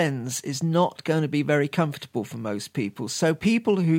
cleanse is not going to be very comfortable for most people. So, people who